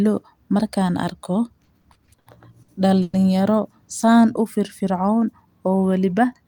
dilo. Markaan arko dhalinyaro saan u firfircoon oo waliba